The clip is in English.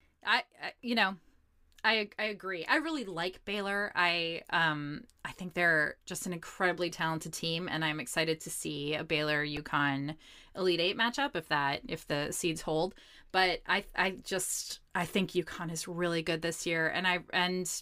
I, I you know I I agree. I really like Baylor. I um I think they're just an incredibly talented team, and I'm excited to see a Baylor UConn Elite Eight matchup if that if the seeds hold. But I I just I think UConn is really good this year, and I and